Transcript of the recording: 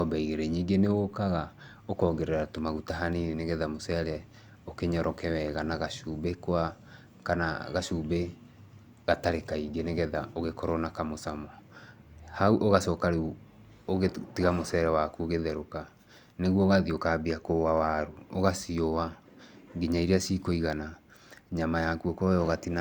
igĩrĩ. Nyingĩ nĩ ũkaga ũkongerera tũmaguta hanini nĩgetha mũcere ũkĩnyoroke wega, na gacumbĩ kwa, kana gacumbĩ gatarĩ kaingĩ nĩgetha ũgĩkorwo na kamũcamo. Hau ũgacoka rĩu ũgĩtiga mũcere waku ũgĩtherũka, nĩguo ũgathiĩ ũkambia kũũa waru. Ũgaciũa nginya irĩa cikũigana. Nyama yaku ũkoya